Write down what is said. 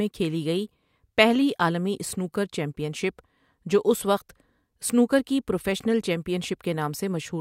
میں کھیلی گئی، پہلی عالمی سنوکر چیمپئن شپ جو اس وقت سنوکر کی پروفیشنل چیمپئن شپ کے نام سے مشہور